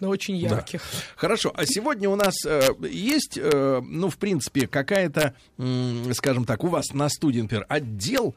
но очень ярких. Да. Хорошо. А сегодня у нас э, есть, э, ну, в принципе, какая-то, э, скажем так, у вас на студии, например, отдел,